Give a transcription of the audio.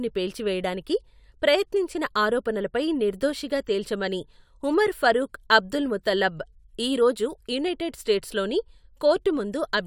పేల్చివేయడానికి, ప్రయత్నించిన ఆరోపణలపై నిర్దోషిగా తేల్చమని ఉమర్ ఫరూక్ అబ్దుల్ముతల్లాబ్ ఈ రోజు యునైటెడ్ స్టేట్స్లోని కోర్టు ముందు